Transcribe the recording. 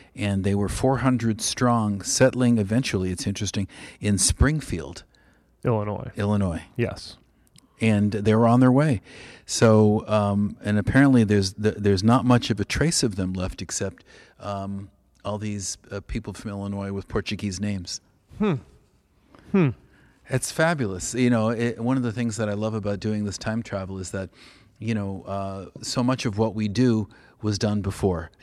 and they were 400 strong, settling eventually. It's interesting in Springfield, Illinois. Illinois. Yes. And they were on their way. So, um, and apparently there's the, there's not much of a trace of them left except um, all these uh, people from Illinois with Portuguese names. Hmm. Hmm. It's fabulous. You know, it, one of the things that I love about doing this time travel is that, you know, uh, so much of what we do was done before.